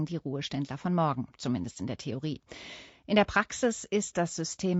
die Ruheständler von morgen, zumindest in der Theorie. In der Praxis ist das System